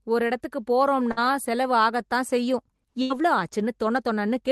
ஒரு எடத்துக்கு போறோம்னா செலவு ஆகத்தான் செய்யும்... எவ்ளோ ஆச்சுன்னு தொணதொணன்னு